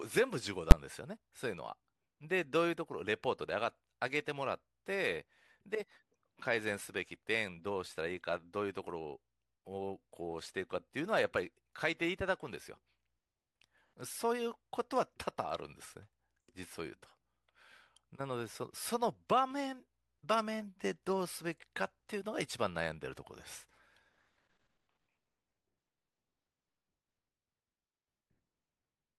全部事後なんですよね、そういうのは。で、どういうところ、レポートで上が、上げてもらって、で、改善すべき点、どうしたらいいか、どういうところをこうしていくかっていうのは、やっぱり書いていただくんですよ。そういうことは多々あるんですね、実を言うと。なので、そ、その場面、場面でどうすべきかっていうのが一番悩んでるところです。